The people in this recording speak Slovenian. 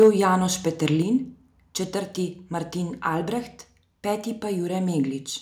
bil Janoš Peterlin, četrti Martin Albreht, peti pa Jure Meglič.